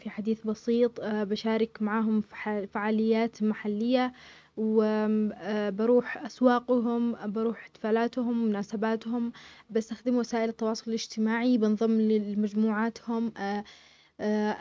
مثل المقاهي أو المراكز الثقافية. بعدين، بحاول أشارك في فعاليات أو أنشطة اجتماعية، سواء كانت رياضية أو ثقافية، عشان أتعرف على ناس جدد. ممكن بعد أستخدم تطبيقات تواصل اجتماعي أو مواقع